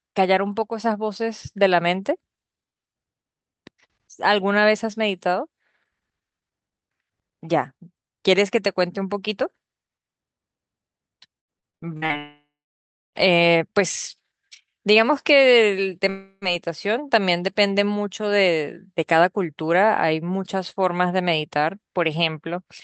callar un poco esas voces de la mente? ¿Alguna vez has meditado? Ya. ¿Quieres que te cuente un poquito? Bueno, Eh, pues Digamos que el tema meditación también depende mucho de, de cada cultura. Hay muchas formas de meditar. Por ejemplo,